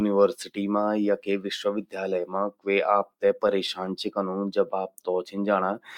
यूनिवर्सिटी मां, या के विश्वविद्यालय मां क्वो आपतै परेशान चि कनूं, जब आप तौ छिन जाणा।